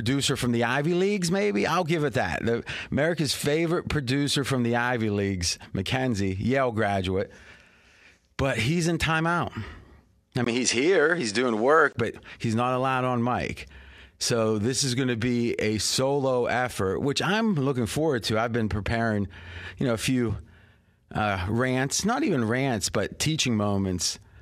producer from the Ivy Leagues, maybe? I'll give it that. The, America's favorite producer from the Ivy Leagues, Mackenzie, Yale graduate. But he's in timeout. I mean, he's here, he's doing work, but he's not allowed on mic. So this is going to be a solo effort, which I'm looking forward to. I've been preparing, you know, a few uh, rants, not even rants, but teaching moments.